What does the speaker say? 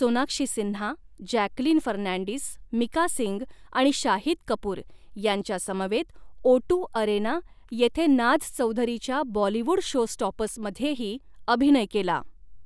सोनाक्षी सिन्हा, जॅकलीन फर्नांडिस, मिका सिंग आणि शाहिद कपूर ह्यांच्यासमवेत O two arena येथे नाझ चौधरीच्या बॉलीवूड शोस्टॉपर्समध्येही अभिनय केला.